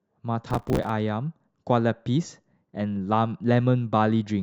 Murtabak Ayam kue lupis and Lemon Barley Drink